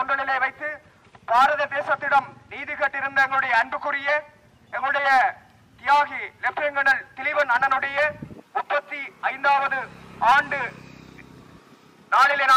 முன்னிலையை வைத்து பாரத தேசத்திடம் நீதி கட்டிருந்த எங்களுடைய அன்புக்குரிய எங்களுடைய தியாகி லெப்டினல் கர்னல் திலீவன் அண்ணனுடைய முப்பத்தி ஐந்தாவது ஆண்டு நாளிலே